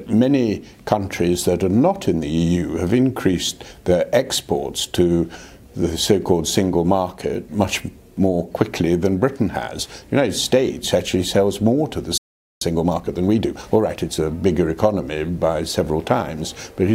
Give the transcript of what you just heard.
many countries that are are not in the EU have increased their exports to the so-called single market much more quickly than Britain has. The United States actually sells more to the single market than we do. All right, it's a bigger economy by several times, but it